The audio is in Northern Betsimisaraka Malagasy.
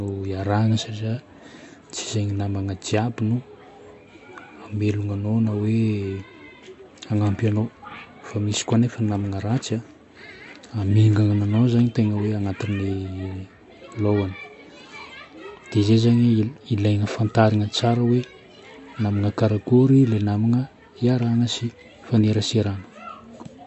no iarahana satria tsy izay namagna jiaby no hoe hamelogno anao na hoe hagnampy anao, fa misy koa anefa ny namagna ratsy an, hamingana anao zagny no tegna hoe ao agnatin'ny lôhany. Dia izay zagny ilaigna fantarina tsara hoe namagna karakory ilay namagna iarahana sy ifaneraserana.